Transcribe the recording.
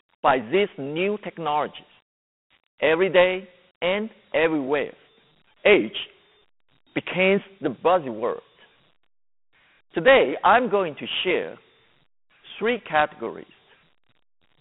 by these new technologies every day and everywhere. Edge becomes the buzzword. Today, I'm going to share three categories